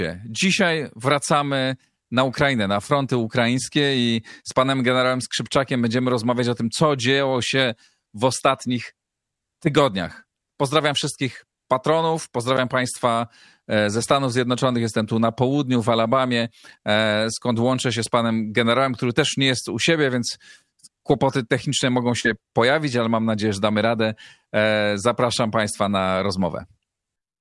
Dzisiaj wracamy na Ukrainę, na fronty ukraińskie i z panem generałem Skrzypczakiem będziemy rozmawiać o tym, co dzieło się w ostatnich tygodniach. Pozdrawiam wszystkich patronów, pozdrawiam państwa e, ze Stanów Zjednoczonych. Jestem tu na południu, w Alabamie, e, skąd łączę się z panem generałem, który też nie jest u siebie, więc kłopoty techniczne mogą się pojawić, ale mam nadzieję, że damy radę. E, zapraszam Państwa na rozmowę.